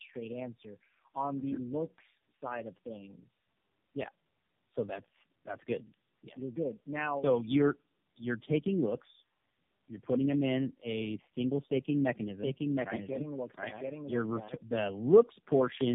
straight answer on For the sure. looks side of things. Yeah. So that's that's good. Yeah. You're good. Now So you're you're taking looks, you're putting them in a single staking mechanism, right? getting looks back. Your ret- the looks portion